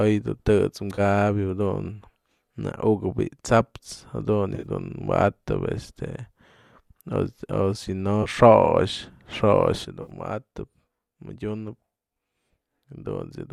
dun tët's ka'abë dun në ukëp bi'i t'sa'apsë jadun yë dun wa'adap este o si no xo'oxë, xo'oxë dun wa'atap madyunëp dunt's